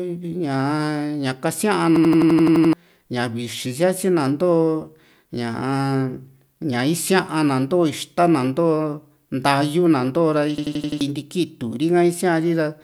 ñaa ña kasía ña vixi sia´si na ntoo ñaa ña isia´na ntoo ixta na nto ntayu na ntoo ra kii nti kiitu ri´ka isia´ri ra